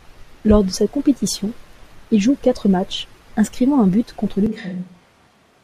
Lors de cette compétition, il joue quatre matchs, inscrivant un but contre l'Ukraine.